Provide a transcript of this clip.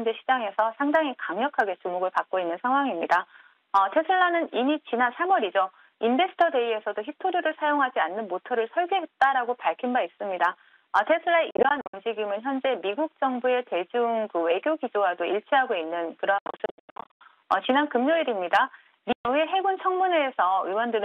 현재 시장에서 상당히 강력하게 주목을 받고 있는 상황입니다. 어, 테슬라는 이미 지난 3월이죠. 인베스터 데이에서도 히토류를 사용하지 않는 모터를 설계했다라고 밝힌 바 있습니다. 아, 테슬라의 이러한 움직임은 현재 미국 정부의 대중 그 외교 기조와도 일치하고 있는 그러한 모습이죠. 어, 지난 금요일입니다. 미 의회 해군 청문회에서 의원들은